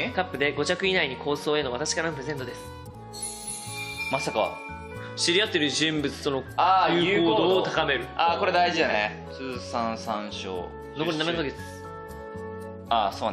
ップで5着以内に構想への私からのプレゼントです。まさか知り合ってる人物との友好度を高めるああこれ大事だね通算三勝残り7ヶ月ああそう